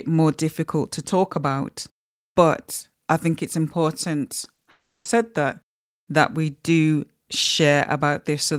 more difficult to talk about. But I think it's important, said that, that we do share about this so